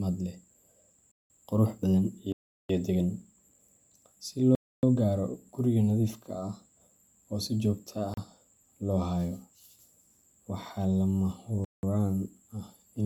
leh, qurux badan, iyo daggan. Si loo gaaro guriga nadiifka ah oo si joogto ah loo hayo, waxaa lama huraan ah in